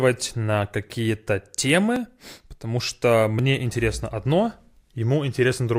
на какие-то темы, потому что мне интересно одно, ему интересно